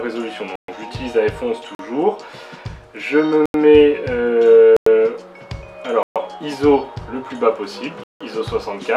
résolution. Donc j'utilise à F11 toujours. Je me mets euh, alors, ISO le plus bas possible, ISO 64.